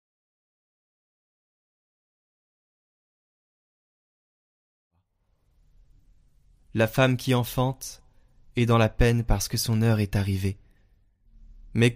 se réjouira. Vous serez dans la peine, mais votre peine se changera en joie. La femme qui enfante est dans la peine parce que son heure est arrivée. Mais